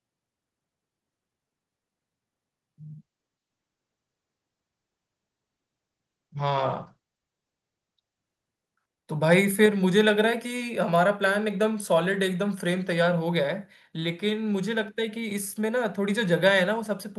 हाँ तो भाई फिर मुझे लग रहा है कि हमारा प्लान एकदम सॉलिड एकदम फ्रेम तैयार हो गया है लेकिन मुझे लगता है कि इसमें ना थोड़ी जो जगह है ना वो सबसे